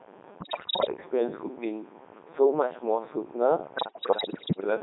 the whole experience would be so much more smoother faster seamless